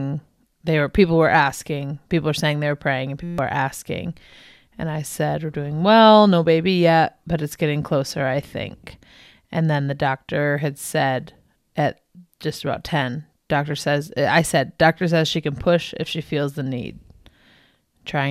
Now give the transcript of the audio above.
they were people were asking, people are saying they were praying and are asking. And I said, "We're doing well, no baby yet, but it's getting closer, I think." And then the doctor had said at just about 10, doctor says I said, "Doctor says she can push if she feels the need." Trying